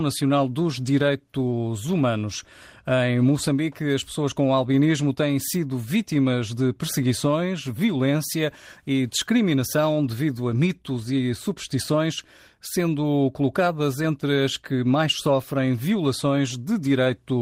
Nacional dos Direitos Humanos. Em Moçambique, as pessoas com albinismo têm sido vítimas de perseguições, violência e discriminação devido a mitos e superstições, sendo colocadas entre as que mais sofrem violações de direitos